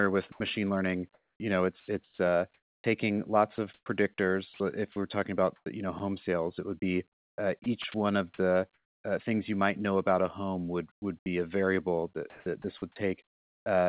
with machine learning, you know it's it's uh, taking lots of predictors. Uh, if we are talking about the, you know home sales, it would be uh, each one of the uh, things you might know about a home would would be a variable that, that this would take, uh,